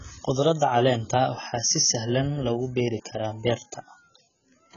Khudradda caleenta waxaa si sahlan loogu beeri karaa beerta.